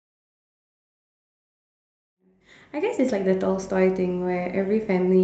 this is true everyone is kind of I guess it's like the Tolstoy thing where every family